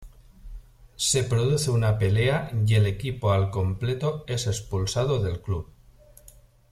Se produce una pelea y el equipo al completo es expulsado del club.